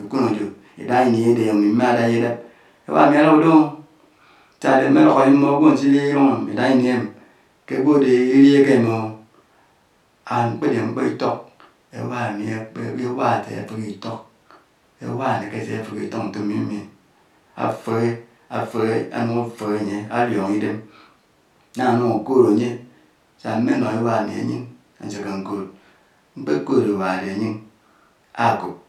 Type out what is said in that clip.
akónèyó, idáhá ini ádè ámi mmà dáyá idáp, éwà ámi álá udòmo, sa ade mme lókó ányè mbó ágwò nsi di ilòng ami idáhá ini ámi, kè ágwò ádè idihè ké émém o. And ákpèdè mkpò itiok, éwà ámi akpe, éwà ásè fèhè itók, éwà ánèkè se fèhè itók mmi mmi, afèhè, á fèhè, áfèhè ánuk afèhè ányè áñióngó idèm, ná ányung ákód ányè sá mmè nó éwà ámi ánying ánsèkè nkód mkpè kòd éwà ádè ánying ákòb